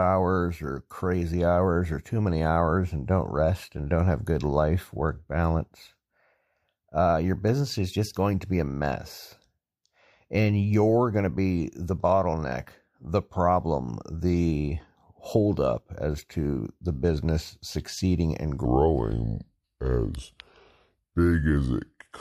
hours or crazy hours or too many hours and don't rest and don't have good life work balance, uh, your business is just going to be a mess. And you're going to be the bottleneck, the problem, the holdup as to the business succeeding and growing as big as it